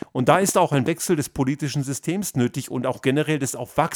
Und da ist auch ein Wechsel des politischen Systems nötig und auch generell des auf